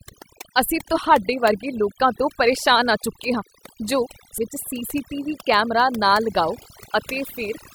ਅਸੀਂ ਤੁਹਾਡੇ ਵਰਗੇ ਲੋਕਾਂ ਤੋਂ ਪਰੇਸ਼ਾਨ ਆ ਚੁੱਕੇ ਹਾਂ ਜੋ ਵਿੱਚ ਸੀ.ਸੀ.ਟੀ.ਵੀ. ਕੈਮਰਾ ਨਾ ਲਗਾਓ ਅਤੇ ਫਿਰ